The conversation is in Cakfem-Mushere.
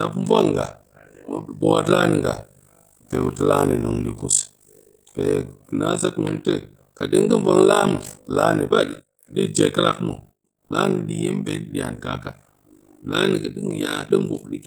na sat ngun a tɨ tap ku yet la ku rap muw kat metbal mak be ka kɨ kuni luyine me yin mop kɨ dak nga bwakat tɨ lani nun dɨ nga, kukur lani di le rap nga,